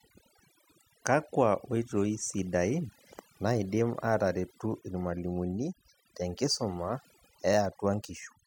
Kakua oitoi sidain naidim ataretu irmalimuni te nkisuma eatua nkishu?